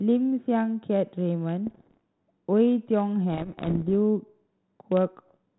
Lim Siang Keat Raymond Oei Tiong Ham and Liew Geok